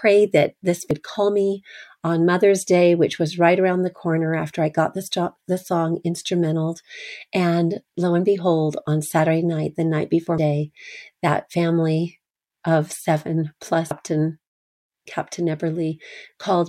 pray that this would call me on Mother's Day, which was right around the corner after I got the, st- the song instrumental. And lo and behold, on Saturday night, the night before Day, that family of seven plus Captain Captain Eberly called